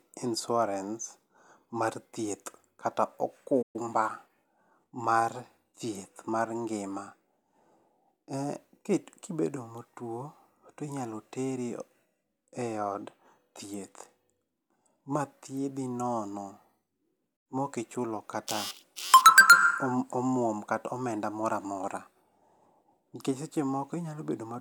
insurance mar thieth kata okumba mar thieth mar ngima. Kibedo matuo to inyalo teri eod thieth ma thiedhi nono maok ichulo kata omuom kata omenda moro amora. Nikech seche moko inyalo bedo